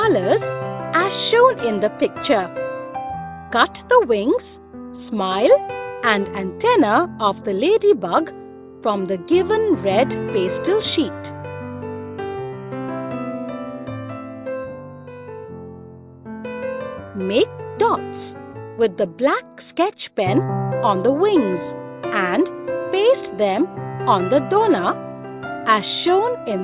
colors as shown in the picture. Cut the wings, smile and antenna of the ladybug from the given red pastel sheet. make dots with the black sketch pen on the wings and paste them on the dona as shown in